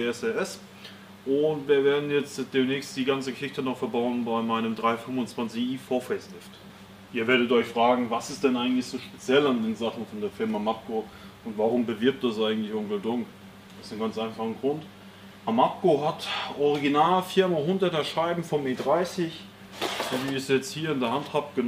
BBSRS und wir werden jetzt demnächst die ganze Kichte noch verbauen bei meinem 325i Vorfacelift. Ihr werdet euch fragen, was ist denn eigentlich so speziell an den Sachen von der Firma Mapco und warum bewirbt das eigentlich Onkel Dunk? Das ist ein ganz einfacher Grund. Mapco hat original Firma 100 er Scheiben vom E30, die ich jetzt hier in der Hand habe,